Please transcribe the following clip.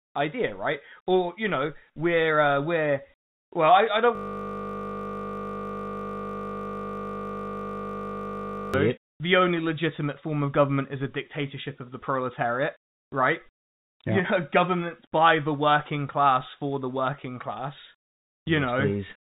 idea, right? Or you know, we're uh, we're well, I, I don't know, the only legitimate form of government is a dictatorship of the proletariat, right? Yeah. You know, government by the working class for the working class. You yes, know, please.